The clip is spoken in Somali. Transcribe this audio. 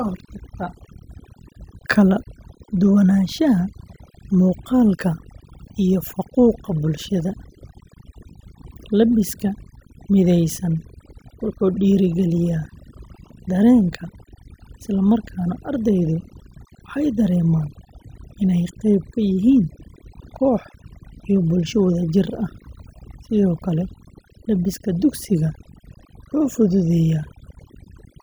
hortagta kala duwanaanshaha muuqaalka iyo faquuqa bulshada. Labiska midaysan wuxuu dhiirrigeliyaa dareenka isla markaana ardayda waxay dareemaan inay qayb ka yihiin koox iyo bulsho wadajir ah. Sidoo kale, labiska dugsiga wuxuu fududeeyaa